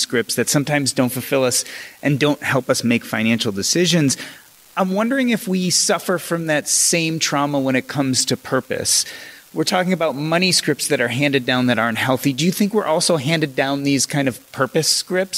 scripts that sometimes don't fulfill us and don't help us make financial decisions. I'm wondering if we suffer from that same trauma when it comes to purpose. We're talking about money scripts that are handed down that aren't healthy. Do you think we're also handed down these kind of purpose scripts